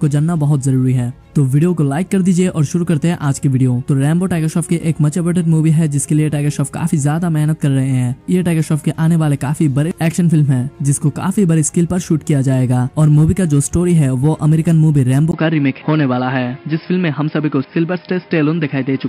जानना बहुत जरूरी है तो वीडियो को लाइक कर दीजिए और शुरू करते हैं आज की वीडियो तो रैम्बो टाइगर श्रॉफ की एक मच अवेटेड मूवी है जिसके लिए टाइगर श्रॉफ काफी ज्यादा मेहनत कर रहे हैं ये टाइगर श्रॉफ के आने वाले काफी बड़े एक्शन फिल्म है जिसको काफी बड़े स्किल पर शूट किया जाएगा और मूवी का जो स्टोरी है वो अमेरिकन मूवी रैम्बो का रिमेक होने वाला है जिस फिल्म में हम सभी को सिल्वर स्टेस टेलून दिखाई दे चुके